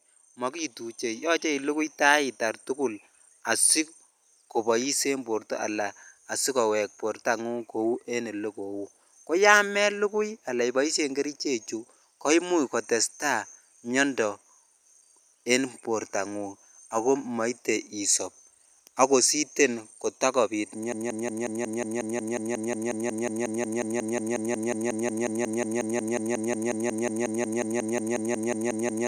mokituche yoche ilugui taitar tukul asikobois en borto aka asikowek bortangung kou olekou ko yan melukui ala iboisien kerichek kerichek ko imuch kotesetai miondoo en borta ngung ako moite isob akositen kotakobit keboishen